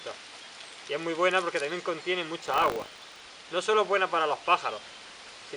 Y es muy buena porque también contiene mucha agua. No solo es buena para los pájaros. Si